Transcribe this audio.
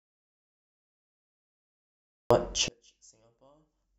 God Church Singapore